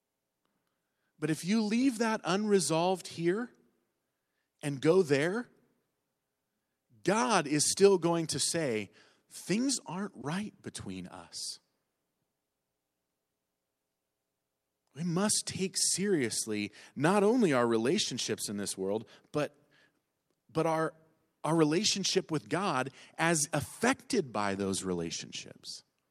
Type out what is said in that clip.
but if you leave that unresolved here and go there god is still going to say things aren't right between us we must take seriously not only our relationships in this world, but, but our, our relationship with God as affected by those relationships.